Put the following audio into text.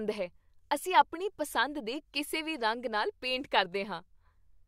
ਹੈ। ਅਸੀਂ ਆਪਣੀ ਪਸੰਦ ਦੇ ਕਿਸੇ ਵੀ ਰੰਗ ਨਾਲ ਪੇਂਟ ਕਰਦੇ ਹਾਂ।